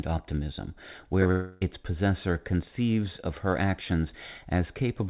optimism, wherein its possessor conceives of her actions as capable